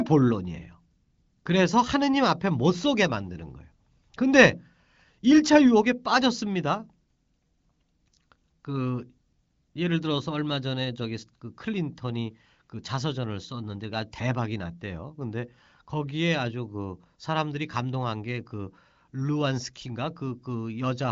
본론이에요. 그래서 하느님 앞에 못 속게 만드는 거예요. 근데 1차 유혹에 빠졌습니다. 그 예를 들어서 얼마 전에 저기 그 클린턴이 그 자서전을 썼는데 가 대박이 났대요. 근데 거기에 아주 그 사람들이 감동한 게 그 루안스킨가 그, 그